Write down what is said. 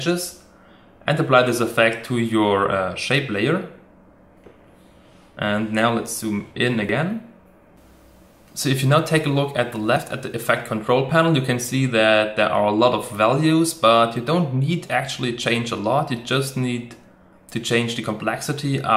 Edges and apply this effect to your uh, shape layer. And now let's zoom in again. So if you now take a look at the left at the effect control panel, you can see that there are a lot of values, but you don't need actually change a lot. You just need to change the complexity up